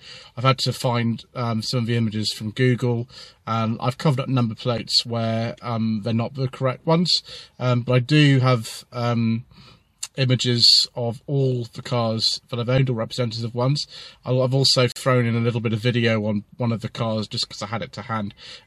I've had to find um, some of the images from Google. And I've covered up number plates where um, they're not the correct ones, um, but I do have um, images of all the cars that I've owned or representative ones. I've also thrown in a little bit of video on one of the cars just because I had it to hand.